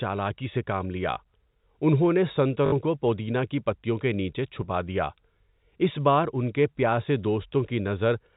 چالاکی سے کام لیا۔ انہوں نے سنتروں کو پودینہ کی پتیوں کے نیچے چھپا دیا۔ اس بار ان کے پیاسے دوستوں کی نظر